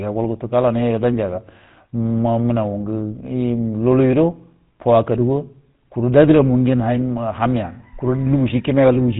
gutu kalan odanjiga mamunau luluyoro fauwa kaduga kuru da duramunau ham hanya lugu shi kime ga lugu shu